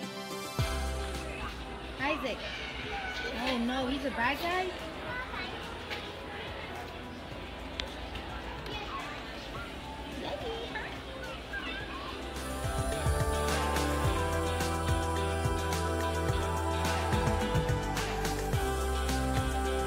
Isaac. Oh no, he's a bad guy?